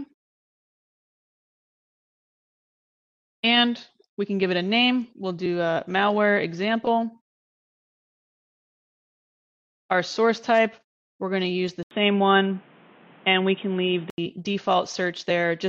And we can give it a name. We'll do a malware example. Our source type, we're going to use the same one and we can leave the default search there just